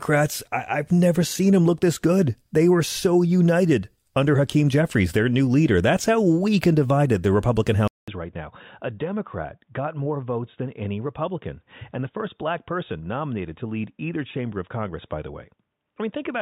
Democrats, I- have never seen them look this good. They were so united under Hakeem Jeffries, their new leader. That's how weak and divided the Republican House is right now. A Democrat got more votes than any Republican, and the first black person nominated to lead either chamber of Congress, by the way. I mean, think about